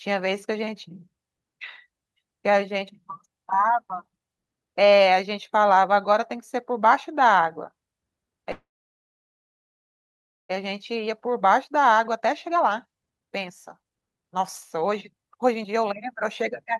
Tinha vezes que a gente, que a gente, é, a gente falava, agora tem que ser por baixo da água. Aí a gente ia por baixo da água até chegar lá. Pensa, nossa, hoje, hoje em dia eu lembro, eu chego até.